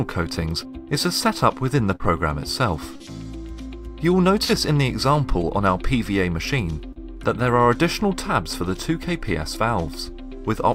coatings is the setup within the program itself. You will notice in the example on our PVA machine that there are additional tabs for the 2KPS valves, with